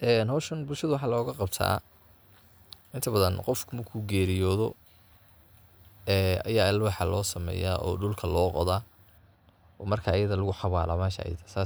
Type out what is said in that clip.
Ee hoshan bulshada waxa loga qabtaa, inta badan qof marku geriyoodo ee ya alwaxa loo sameeya oo dhulka loo qodaa marka ayida lugu xawalaa mesha iyida ah, sas